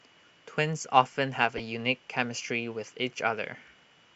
twins often have A unique chemistry with each other